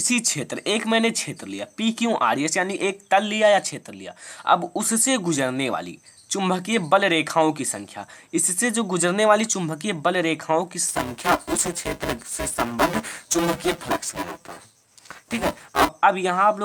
किसी क्षेत्र एक मैंने क्षेत्र लिया पी क्यू आर एस यानी एक तल लिया या क्षेत्र लिया अब उससे गुजरने वाली चुंबकीय बल रेखाओं की संख्या इससे जो गुजरने वाली चुंबकीय बल रेखाओं की संख्या उस क्षेत्र से संबद्ध चुंबकीय फ्लक्स कहलाता है ठीक है अब अब यहाँ आप